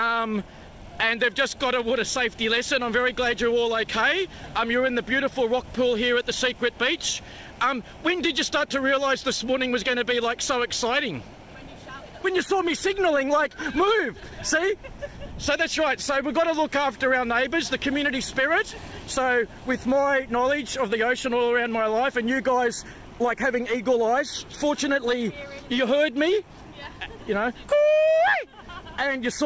Um, and they've just got a water safety lesson. I'm very glad you're all okay. Um, you're in the beautiful rock pool here at the Secret Beach. Um, when did you start to realise this morning was going to be like so exciting? When you, when you saw me signalling, like, move, see? So that's right. So we've got to look after our neighbours, the community spirit. So with my knowledge of the ocean all around my life and you guys like having eagle eyes, fortunately you heard me, you know, and you saw